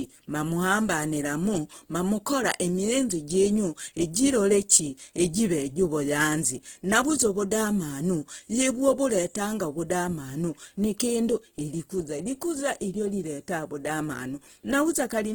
Mamuhambaniramu mukora imiyinzi jinyu jiroreki, ijive juvuyanzi. Navuza uvudamanu yivwo, voretanga uvudamanu ni kindu irikuza. Irikuza ni rio riretanga uvudamanu, navuza kari